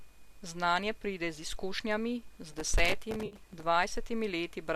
Znanje pride z izkušnjami, z desetimi, dvajsetimi leti